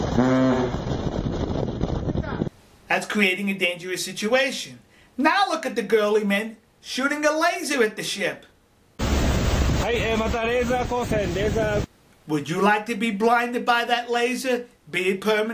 That's creating a dangerous situation. Now look at the girly men shooting a laser at the ship. Would you like to be blinded by that laser, be it permanent